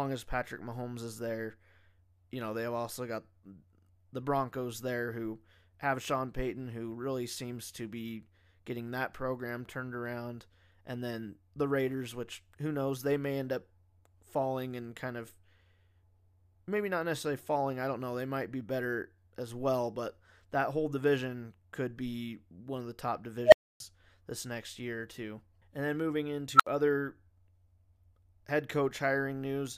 as Patrick Mahomes is there. You know they've also got the Broncos there, who have Sean Payton, who really seems to be getting that program turned around, and then the Raiders, which who knows they may end up falling and kind of maybe not necessarily falling. I don't know. They might be better as well, but that whole division could be one of the top divisions this next year or two. And then moving into other head coach hiring news.